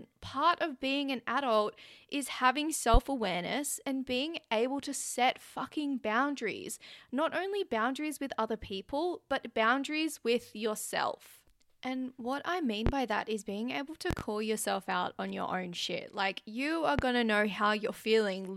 part of being an adult is having self awareness and being able to set fucking boundaries. Not only boundaries with other people, but boundaries with yourself. And what I mean by that is being able to call yourself out on your own shit. Like, you are going to know how you're feeling